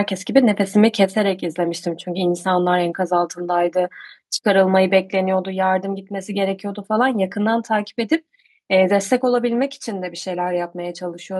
herkes gibi nefesimi keserek izlemiştim. Çünkü insanlar enkaz altındaydı çıkarılmayı bekleniyordu yardım gitmesi gerekiyordu falan yakından takip edip e, destek olabilmek için de bir şeyler yapmaya çalışıyordum.